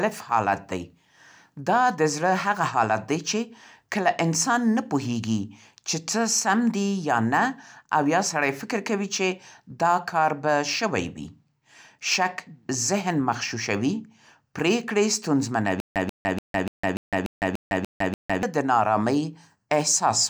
حالت دی. دا د زړه هغه حالت دی چې کله انسان نه پوهېږي چې څه سم دي یا نه او یا سړی فکر کوي چې دا کار به شوی وي. شک ذهن مغشوشوي، پرېکړې ستونزمنوي، د ناارامۍ احساس